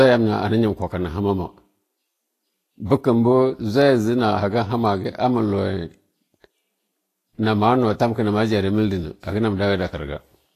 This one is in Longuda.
zwanyabna hana nyeb kulakuna ma en hamama. Bekam be jwaya aje nahega hamage arma huwe nama jare milde ne haga nab dawe dakirga,